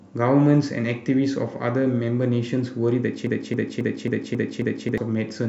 governments and activists of other member nations worry the changes of medicine